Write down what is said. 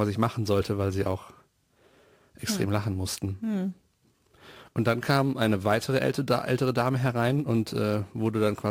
was ich machen sollte, weil sie auch extrem hm. lachen mussten. Hm. Und dann kam eine weitere ältere, Dame herein und äh, wurde dann